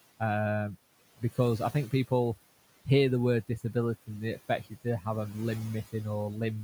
Um, because I think people hear the word disability and they expect you to have a limb missing or limb